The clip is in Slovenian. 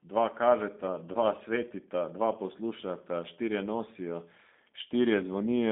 Dva kažeta, dva svetita, dva poslušata, štirje nosijo, štirje zvonijo,